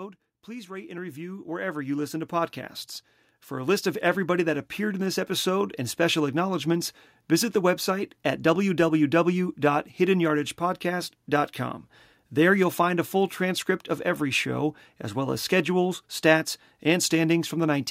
please rate and review wherever you listen to podcasts. For a list of everybody that appeared in this episode and special acknowledgments, visit the website at www.hiddenyardagepodcast.com. There you'll find a full transcript of every show, as well as schedules, stats, and standings from the